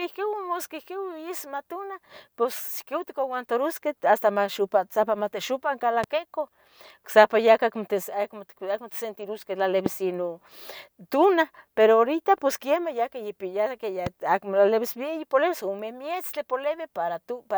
ihcon, masqui ihcon masiieua matuna pos ticaguantarosqueh hasta maxopan tza hasta matixopancalaquicu, osehpa acmo yeh acmo, acmo it acmo itsentirosqueh lalibis ino tuna, pero horita pos quemah yahca yapiyah cah yapia acmo lalibis beyi, por eso omemetztlie polibi para tun